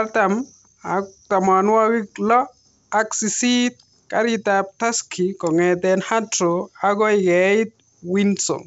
artam akui tamwanakik lo ak sisit karit ab taksi kong'ete Heathrow akui keit Windsor